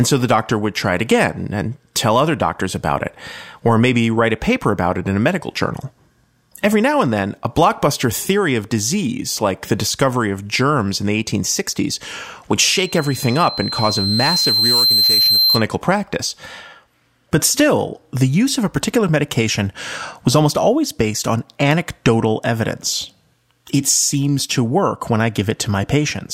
so the doctor would try it again and tell other doctors about it, or maybe write a paper about it in a medical journal. Every now and then, a blockbuster theory of disease, like the discovery of germs in the 1860s, would shake everything up and cause a massive reorganization of clinical practice. But still, the use of a particular medication was almost always based on anecdotal evidence it seems to work when I give it to my patients.